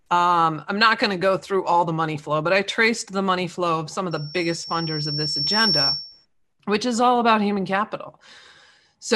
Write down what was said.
um, I'm not going to go through all the money flow, but I traced the money flow of some of the biggest funders of this agenda, which is all about human capital.